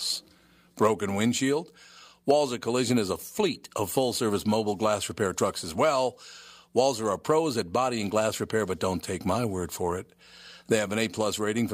Broken windshield? Walzer Collision is a fleet of full service mobile glass repair trucks as well. Walzer are pros at body and glass repair, but don't take my word for it. They have an A plus rating from